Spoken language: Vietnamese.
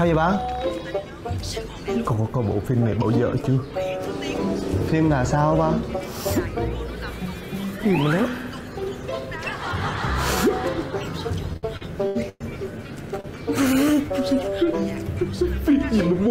vậy ba Con có coi bộ phim này bao giờ chưa Phim là sao ba Gì mà nói Phim gì mà